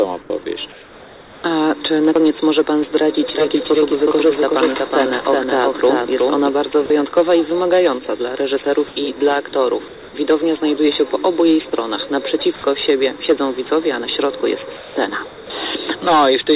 opowieść. A czy na koniec może Pan zdradzić, w jaki sposób wykorzysta Pan scenę Och Teatru? Jest ona bardzo wyjątkowa i wymagająca dla reżyserów i dla aktorów. Widownia znajduje się po obu jej stronach. Naprzeciwko siebie siedzą widzowie, a na środku jest scena. No i w tej